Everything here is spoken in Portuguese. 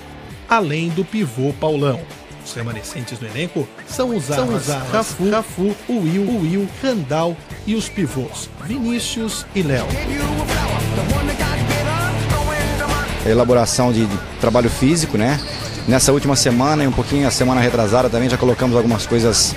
além do pivô Paulão. Os remanescentes no elenco são os alas Rafu, Will, Randall e os pivôs Vinícius e Léo elaboração de, de trabalho físico, né? Nessa última semana e um pouquinho a semana retrasada também já colocamos algumas coisas